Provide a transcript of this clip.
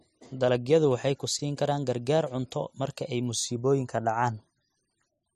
Dalagyadu waxay ku siin karaan gargaar cunto marka ay musiibooyinka dhacaan.